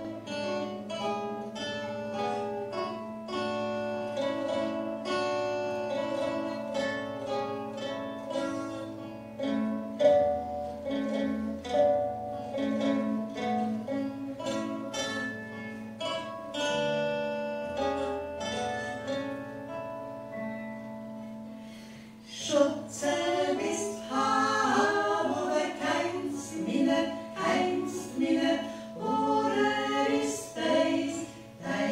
einst minne oder ist deins, dein